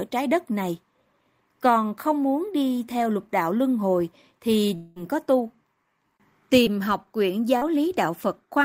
trái đất này. Còn không muốn đi theo lục đạo luân hồi thì đừng có tu. Tìm học quyển giáo lý đạo Phật khoa